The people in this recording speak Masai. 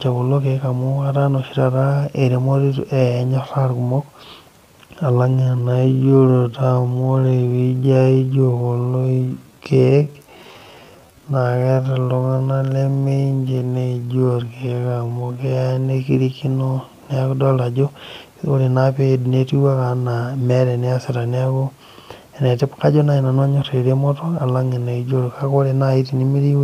kulo kiek amu etaa eremoto enyoraa irkumok alang eijioroto amu ijio aijio kulo kiek naa keeta iltung'anak lemeyiu ninche neijio irkiek amu keya nikirikino neeku ildoolta ajo ore naa pee iid naa meeta eniasita neeku kajo naaji nanu anyor irkiek leremoto alang iliijio kake ore naaji tenemiri